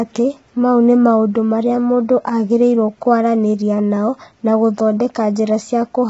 atĩ, mau nĩ maũndũ marĩa mũndũ agĩrĩirũo kwaranĩria nao na gũthondeka njĩra cia